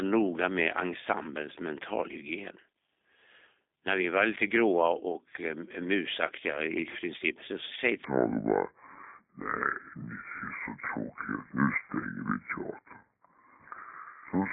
noga med ensemblens mentalhygien. När vi var lite gråa och eh, musaktiga i princip så, så säger Tage bara, nej ni ser så tråkiga ut, nu stänger vi teatern som